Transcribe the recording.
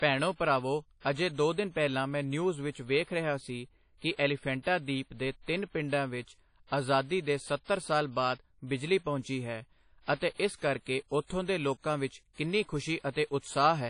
ਭੈਣੋ ਭਰਾਵੋ ਅਜੇ ਦੋ ਦਿਨ ਪਹਿਲਾਂ ਮੈਂ ਨਿਊਜ਼ ਵਿੱਚ ਵੇਖ ਰਿਹਾ ਸੀ ਕਿ ਐਲੀਫੈਂਟਾ ਦੀਪ ਦੇ ਤਿੰਨ ਪਿੰਡਾਂ ਵਿੱਚ ਆਜ਼ਾਦੀ ਦੇ ਸੱਤਰ ਸਾਲ ਬਾਅਦ ਬਿਜਲੀ ਪਹੁੰਚੀ ਹੈ ਅਤੇ ਇਸ ਕਰਕੇ ਉੱਥੋਂ ਦੇ ਲੋਕਾਂ ਵਿੱਚ ਕਿੰਨੀ ਖੁਸ਼ੀ ਅਤੇ ਉਤਸ਼ਾਹ